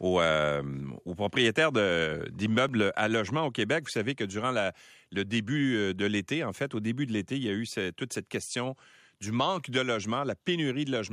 euh, propriétaires d'immeubles à logement au Québec. Vous savez que durant le début de l'été, en fait, au début de l'été, il y a eu toute cette question du manque de logement, la pénurie de logement